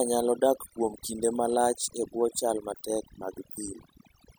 nyalo dak kuom kinde malach e bwo chal matek mag thim.